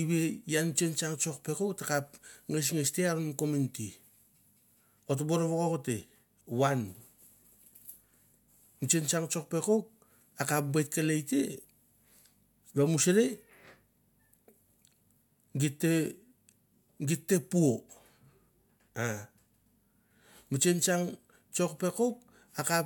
Ive iwe ian tsingtsang tsok peko tekap ngesnges te ian mi community oter barr votete wan mi tsintsang tsok peko akap wait kelei te vemusare gitegite po a mi tsing tsang koukpeko e